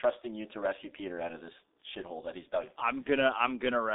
trusting you to rescue Peter out of this shithole that he's dug. I'm gonna I'm gonna